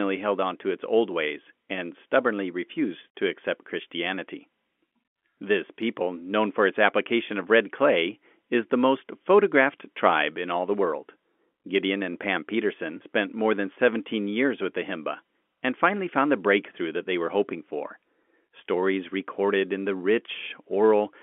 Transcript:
held on to its old ways and stubbornly refused to accept Christianity. This people, known for its application of red clay, is the most photographed tribe in all the world. Gideon and Pam Peterson spent more than 17 years with the Himba and finally found the breakthrough that they were hoping for stories recorded in the rich, oral,